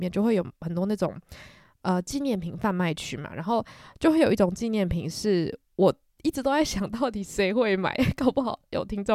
面，就会有很多那种呃纪念品贩卖区嘛，然后就会有一种纪念品是我。一直都在想到底谁会买，搞不好有听众